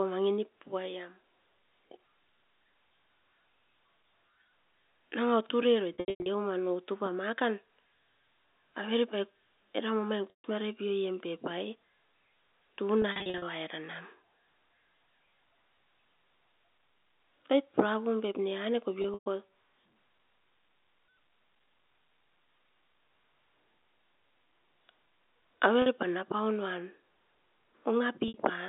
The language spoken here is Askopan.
mangi nip uaiam, no utureroit er deuman utupam akan, averepai eram uruan kosimarepiaiempep ai tunaiavairan, oit purapum pep avokot biovokot averepan napaunuan ongapiparam.